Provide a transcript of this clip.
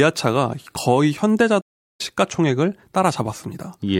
기아차가 거 거의 현대자동차의 시가총액을 따라잡았습니다. 예.